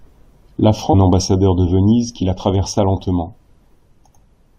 La France un ambassadeur de Venise qui la traversa lentement.